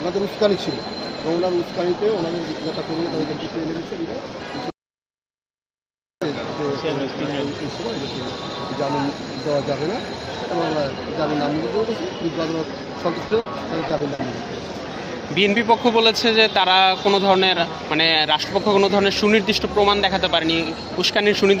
ওনাদের উস্কানি ছিল এবং ওনার উস্কানিতে ওনাদের নেতা কর্মী তাদেরকে কিছু এনে গেছে কিছু জামিন দেওয়া যাবে না এবং আমরা জামিন নামিয়ে বলেছি বিদ্যালয় সন্তুষ্ট তাদের জামিন নামিয়ে বিএনপি পক্ষ বলেছে যে তারা কোনো ধরনের মানে রাষ্ট্রপক্ষ কোনো ধরনের সুনির্দিষ্ট প্রমাণ দেখাতে পারেনি উস্কানির সুনির্দিষ্ট